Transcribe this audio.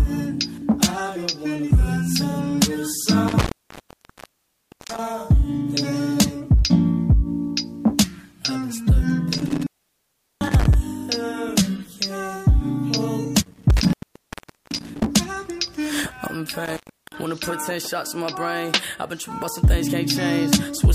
champagne. Wanna put 10 shots in my brain. I've been tripping about some things can't change. Switch